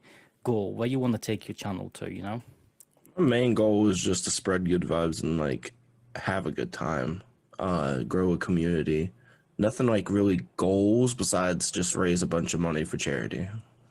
goal? Where you want to take your channel to? You know, my main goal is just to spread good vibes and like have a good time, uh, grow a community. Nothing like really goals besides just raise a bunch of money for charity.